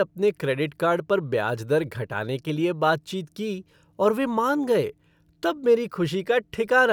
अपने credit card पर ब्याज दर घटाने के लिए बातचीत की और वे मान गए तब मेरी ख़ुशी का ठिकाना